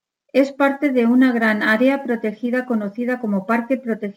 Es parte de una gran Área protegida conocida como Parque protegido